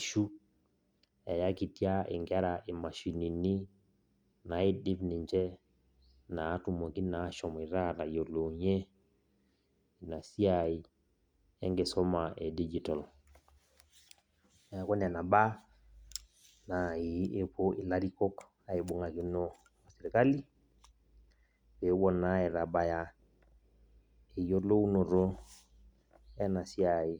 nkishu eyakitia inkera imashinini naidip ninche, natumoki naa ashomoita atayiolounye inasiai enkisuma edijitol. Neeku nena imbaa, nai epuo ilarikok aibung'akino osirkali, pepuo naa aitabaya eyiolounoto enasiai